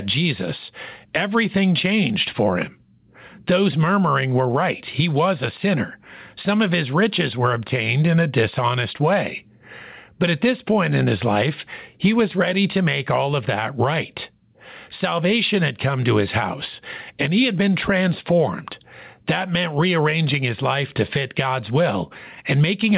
Jesus, everything changed for him those murmuring were right. He was a sinner. Some of his riches were obtained in a dishonest way. But at this point in his life, he was ready to make all of that right. Salvation had come to his house, and he had been transformed. That meant rearranging his life to fit God's will and making